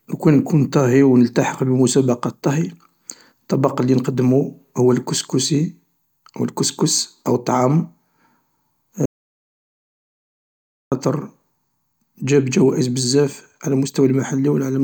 لوكان نكون طاهي و نلتحق بمسابقة طهي، الطبق اللي نقدمو هو الكسكسي او الكسكس او الطعام، خاطر جاب جوائز بزاف على المستوى المحلي و على